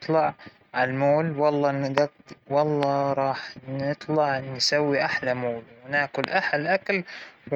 اي تعب، واي هم واى